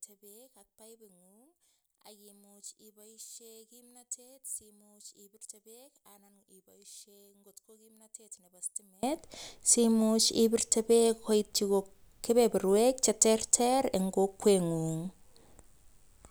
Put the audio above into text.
mitei beek ak paipingung, ak imuch iboisie kimnotet simuch ibirte beek anan iboisie ngot ko kimnotet nebo stimet, simuch ibirte peek koityi kebeberwek che terter eng kokwengung.